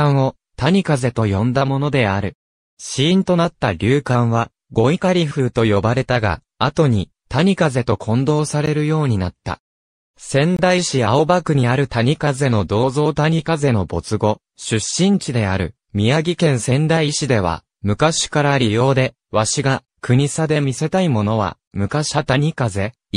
感を、谷風と呼んだものである。死因となった流感は、ご怒り風と呼ばれたが、後に、谷風と混同されるようになった。仙台市青葉区にある谷風の銅像谷風の没後、出身地である、宮城県仙台市では、昔から利用で、わしが、国差で見せたいものは、昔は谷風、